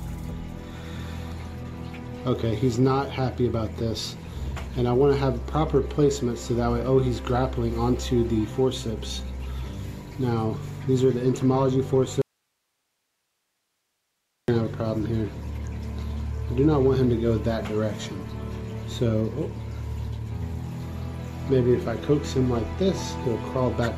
Okay, he's not happy about this. And I want to have proper placement so that way, oh, he's grappling onto the forceps. Now, these are the entomology forceps. gonna have a problem here. I do not want him to go that direction. So, oh, maybe if I coax him like this, he'll crawl back